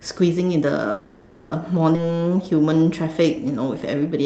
squeezing in the morning human traffic you know with everybody